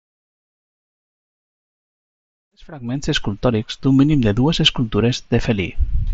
En aquesta fase destaquen els tres fragments escultòrics d'un mínim de dues escultures de felí.